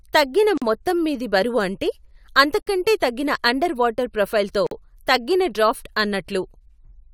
తగ్గిన మొత్తం మీది బరువు అంటే అంతకంటే తగ్గిన అండర్ వాటర్ ప్రొఫైల్తో తగ్గిన డ్రాఫ్ట్ అన్నట్లు.